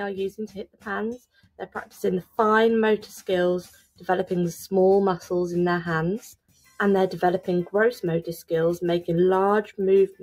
are using to hit the pans, they're practicing the fine motor skills, developing the small muscles in their hands, and they're developing gross motor skills, making large movements